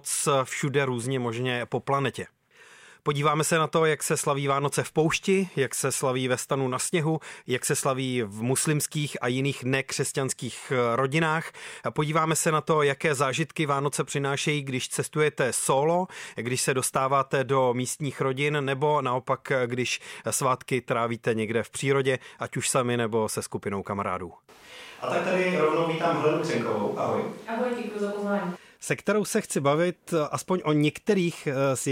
všude různě možně po planetě. Podíváme se na to, jak se slaví Vánoce v poušti, jak se slaví ve stanu na sněhu, jak se slaví v muslimských a jiných nekřesťanských eh, rodinách. Podíváme se na to, jaké zážitky Vánoce přinášejí, když cestujete solo, když se dostáváte do místních rodin, nebo naopak, eh, když svátky trávíte někde v přírodě, ať už sami nebo se skupinou kamarádů. A tak tady rovnou vítám Helenu Křenkovou. Ahoj. Ahoj, děkuji za pozvání. Se kterou se chci bavit eh, aspoň o některých eh, z